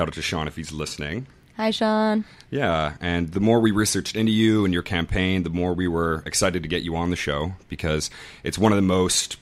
out to Sean if he's listening. Hi, Sean. Yeah, and the more we researched into you and your campaign, the more we were excited to get you on the show because it's one of the most